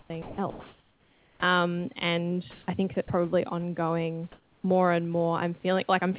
something else um, and i think that probably ongoing more and more i'm feeling like i'm